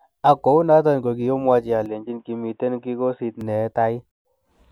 Ago kounoton kokiomwochi alenjin kimiten kikosit nee taii.